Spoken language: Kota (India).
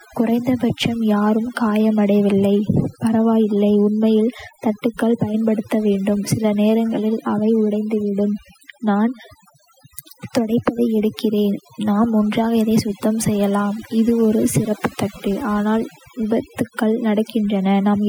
குறைந்தபட்சம் யாரும் காயமடையவில்லை. பரவாயில்லை, உண்மையில், தட்டுகள் பயன்படுத்தப்பட வேண்டும், சில நேரங்களில் அவை உடைந்துவிடும். நான் துடைப்பத்தை எடுக்கிறேன், நாம் ஒன்றாக இதை சுத்தம் செய்யலாம். அது ஒரு சிறப்புத் தட்டு, ஆனால், விபத்துகள் நடக்கின்றன. நாம்